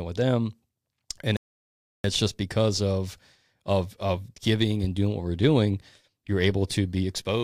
with them and it's just because of of of giving and doing what we're doing you're able to be exposed